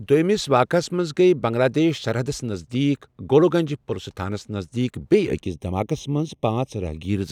دوٚیمِس واقعہس منٛز گٔیہ بنٛگلہ دیش سرحدَس نزدیٖک گولوک گنج پلسہٕ تھانس نزدیٖک بیٚیہ أکِس دھماکس منٛز پانٛژھ راہگیر